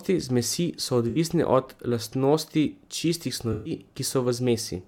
zmesi so odvisne od lastnosti čistih snovi, ki so v zmesi.